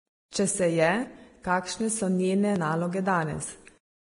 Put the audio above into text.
Če se je, kakšno so njene naloge danes?